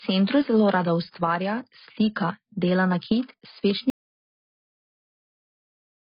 centru zelo rada ustvarja, slika, dela nakit, svečnike,